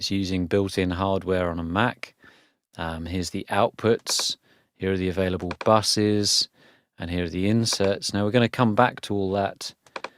that's using built-in hardware on a Mac. Um, here's the outputs here are the available buses, and here are the inserts. Now we're going to come back to all that